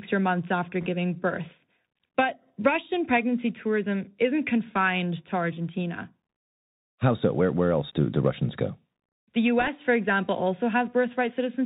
or months after giving birth. But Russian pregnancy tourism isn't confined to Argentina. How so? Where, where else do do Russians go? The US, for example, also has birthright citizenship.